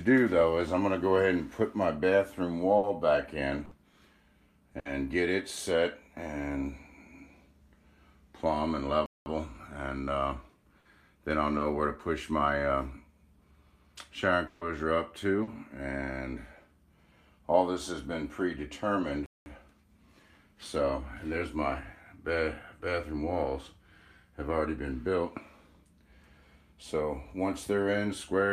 do though is I'm going to go ahead and put my bathroom wall back in and get it set and plumb and level. And uh, then I'll know where to push my uh, shower enclosure up to. And all this has been predetermined. So, and there's my ba bathroom walls have already been built. So once they're in square